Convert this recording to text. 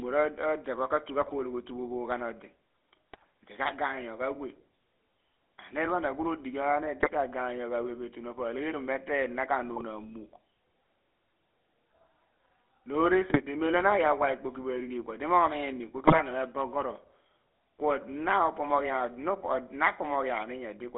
umor ode pho ka tu ghan pa ologhiotu pho ophoghan odi odi ka gaanyoghan we aniir pho ana ku rodighi aniir di ka gaanyoghan we pa aleghiri mo mo teeng di ka nun amugh loor esi di mem lo na aghi awa ikpoki pho arighed ku odi mo miin mo ikpoki pho ana meboghore ku na apomoghian in nyodi kuo